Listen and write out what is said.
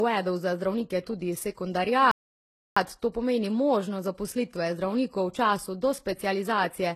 uvedel za zdravnike tudi sekundariat, to pomeni možnost zaposlitve zdravnikov v času do specializacije,